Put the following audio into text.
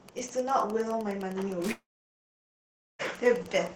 is to not will my money away to have better